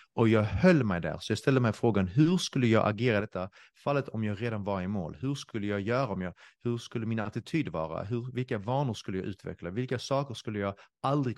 och jag höll mig där. Så jag ställde mig frågan, hur skulle jag agera i detta fallet om jag redan var i mål? Hur skulle jag göra om jag, hur skulle min attityd vara? Hur, vilka vanor skulle jag utveckla? Vilka saker skulle jag aldrig